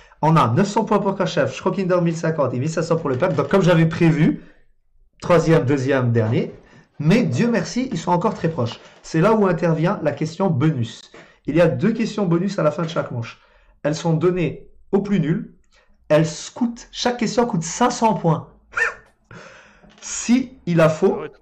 On a 900 points pour Kachef, Schrockinder 1050 et 1500 pour le pack. Donc comme j'avais prévu, troisième, deuxième, dernier. Mais Dieu merci, ils sont encore très proches. C'est là où intervient la question bonus. Il y a deux questions bonus à la fin de chaque manche. Elles sont données au plus nul. Elles coûtent, chaque question coûte 500 points. si il a faux. Ah